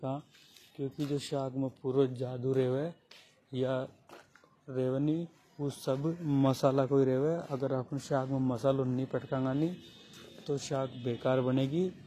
सका। अगर आफ़न शाग़ में मसालों नि पट का गा तो साग साव नि बनेगी